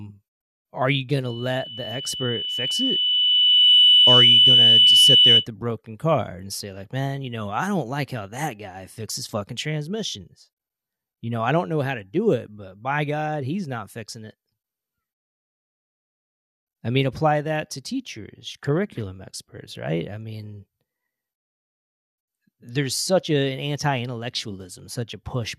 are you going to let the expert fix it? Or are you gonna just sit there at the broken car and say like, man, you know, I don't like how that guy fixes fucking transmissions. You know, I don't know how to do it, but by God, he's not fixing it. I mean, apply that to teachers, curriculum experts, right? I mean, there's such a, an anti intellectualism, such a pushback